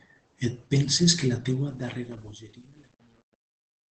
Et penses que la teua darrera bogeria la ignora tothom,